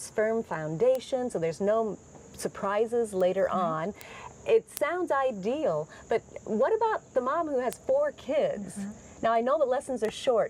firm foundation so there's no surprises later mm -hmm. on. It sounds ideal, but what about the mom who has four kids? Mm -hmm. Now, I know the lessons are short,